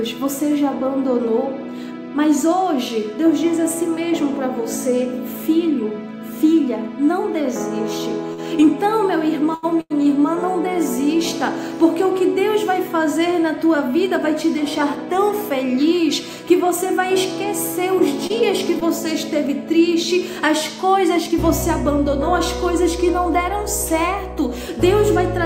você já abandonou? Mas hoje Deus diz a si mesmo para você, filho, filha, não desiste. Então, meu irmão, minha irmã, não desista, porque o que Deus vai fazer na tua vida vai te deixar tão feliz que você vai esquecer os dias que você esteve triste, as coisas que você abandonou, as coisas que não deram certo. Deus vai